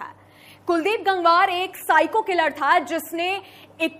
था कुलदीप गंगवार एक psycho killer था जिसने